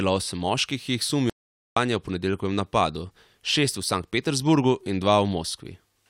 osem moških, ki jih sumijo sodelovanja v ponedeljkovem napadu, šest v Sankt Peterburgu in dva v Moskvi.